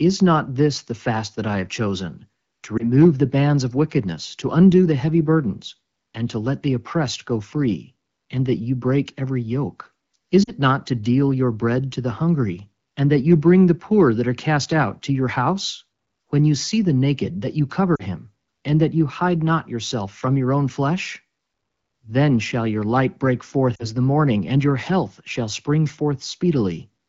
Is not this the fast that I have chosen, to remove the bands of wickedness, to undo the heavy burdens, and to let the oppressed go free, and that you break every yoke? Is it not to deal your bread to the hungry, and that you bring the poor that are cast out to your house? When you see the naked, that you cover him, and that you hide not yourself from your own flesh? Then shall your light break forth as the morning, and your health shall spring forth speedily,